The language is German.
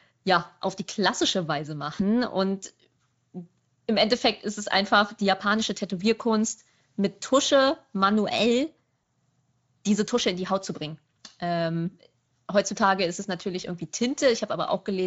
ja auf die klassische Weise machen. Und im Endeffekt ist es einfach die japanische Tätowierkunst mit Tusche manuell diese Tusche in die Haut zu bringen. Ähm, heutzutage ist es natürlich irgendwie Tinte. Ich habe aber auch gelesen,